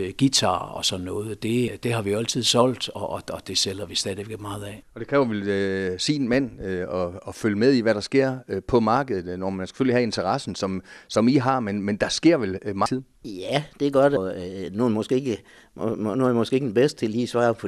guitar og sådan noget, det, det har vi jo altid solgt, og, og, og det sælger vi stadigvæk meget af. Og det kræver vel øh, sin mand øh, at, at følge med i, hvad der sker øh, på markedet, øh, når man selvfølgelig har interessen, som, som I har, men, men der sker vel øh, meget tiden? Ja, det gør der, og øh, nu, er måske ikke, må, nu er jeg måske ikke den bedste til lige at svare på